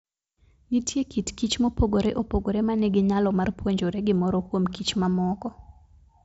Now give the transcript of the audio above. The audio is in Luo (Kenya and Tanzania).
Nitie kit kichmopogore opogore ma nigi nyalo mar puonjore gimoro kuom kichmamoko.